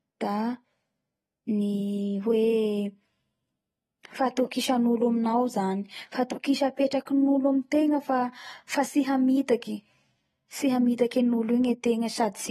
fitsipaha amy teny natao